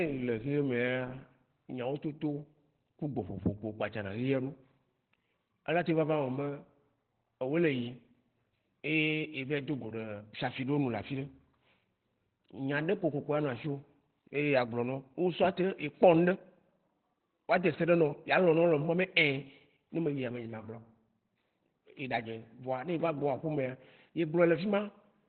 ele xixia me ya, nyawototo ku gbeƒoƒo kpoe kpatsa na xixia ɖo, ela teŋ vava me be, ewoe le yiyi ye eva do go fiafi ɖewo nu le afiɖe. Nyaɖe kokoko anɔ asi wò ye agblɔ nɔwo ou soit ye kpɔ ŋɖe, woade se ɖe nɔwò, ya lɔ nɔwo le huma be ein ne me yia nye magblɔ o, eɖadze, vɔa ne eva gbɔ va aƒe mea, ye gblɔe le fima